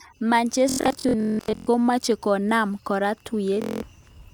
Manchester United komache konam kora tuyet.